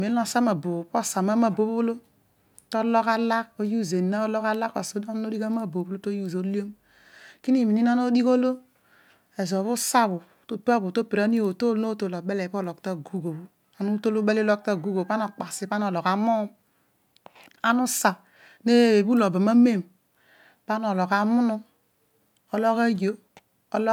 amem nosa ma bobh, po osa ama- bobh olo to logh alogh o use ena ologh alagh osa ikere odigh ama- bobh o use uliom ik in odigh olo omiind non ezo bho usa bho to pa bho to pirani otol, notol obele po logh gh obho, agungh ana ubele u logh to aguugh obho pana okpasi pana ologh amnum, ana usa neebhut obam ma men pana ologh amunu, ologh ayo, ologh